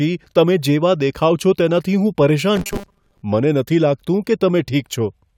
તમે જેવા દેખાઓ છો તેનાથી હું પરેશાન છું. મને નથી લાગતું કે તમે ઠીક છો.